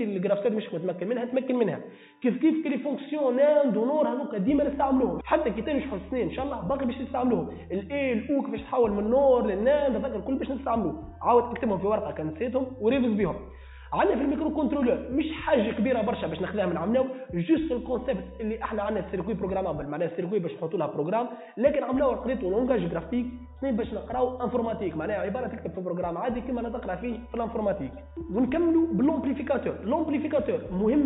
الجرافسات مش متمكن منها تمكن منها كيف كيف كلي فونكسيونال ونور هذوك ديما نستعملوهم حتى كي تنجحوا السنين ان شاء الله باقي باش نستعملوهم الاي الاو كيفاش تحول من نور للناند هذاك الكل باش نستعملوه عاود اكتبهم في ورقه كان نسيتهم وريفز بهم عندنا في الميكرو كنترولور مش حاجه كبيره برشا باش ناخذها من عمناو جوست الكونسيبت اللي احنا عندنا السيركوي بروغرامابل معناها السيركوي باش نحطوا لها بروغرام لكن عمناو قريتو لونجاج جرافيك سنين باش نقراو انفورماتيك معناها عباره تكتب في بروغرام عادي كما انا تقرا فيه في الانفورماتيك ونكملوا باللومبليفيكاتور لومبليفيكاتور مهم